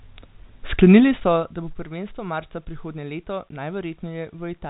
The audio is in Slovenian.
Sklenili so, da bo prvenstvo marca prihodnje leto, najverjetneje v